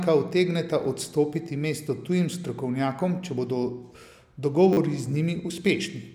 utegneta odstopiti mesto tujim strokovnjakom, če bodo dogovori z njimi uspešni.